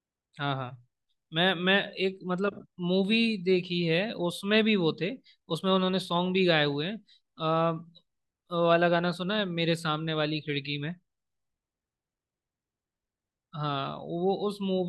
हाँ हाँ मैं मैं एक मतलब मूवी देखी है उसमें भी वो थे उसमें उन्होंने सॉन्ग भी गाए हुए हैं अ, वो वाला गाना सुना है मेरे सामने वाली खिड़की में हाँ वो उस मूवी